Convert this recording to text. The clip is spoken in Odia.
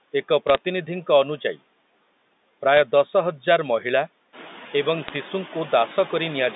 ଏକ ପ୍ରତିନିଧିଙ୍କ ଅନୁଯାୟୀ, ପ୍ରାୟ ଦଶହଜାର ମହିଳା ଏବଂ ଶିଶୁଙ୍କୁ ଦାସ କରି